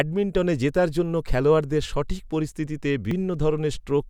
ব্যাডমিন্টনে জেতার জন্য খেলোয়াড়দের সঠিক পরিস্থিতিতে, ধরনের স্ট্রোক